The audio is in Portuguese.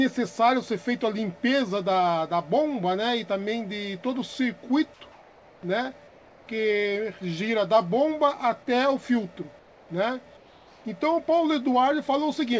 necessário ser feita a limpeza da, da bomba, né, e também de todo o circuito, né, que gira da bomba até o filtro né? Então o Paulo Eduardo falou o seguinte: